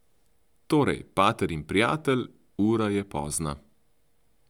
Torej, pater in prijatelj, ura je pozna.